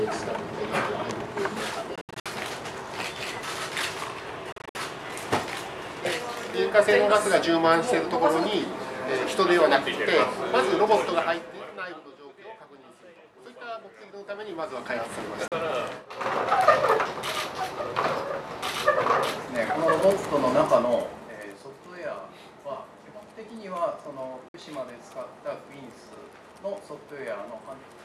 自宅研究者の工夫のため電化製のガスが充満しているところに、えー、人ではなくてまずロボットが入って内部の状況を確認するとそういった目的のためにまずは開発されました。のボットの中の、えー、ソフトウェアは基本的にはその福島で使ったクイーンスのソフトウェアの反